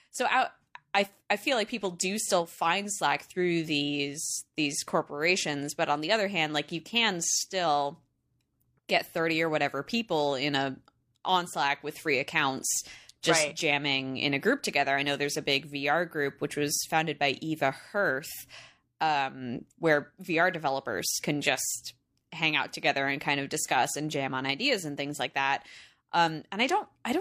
So out, I, I feel like people do still find Slack through these these corporations, but on the other hand, like you can still get 30 or whatever people in a on Slack with free accounts just right. jamming in a group together. I know there's a big VR group which was founded by Eva Hoerth um, where VR developers can just hang out together and kind of discuss and jam on ideas and things like that. Um, and I don't I don't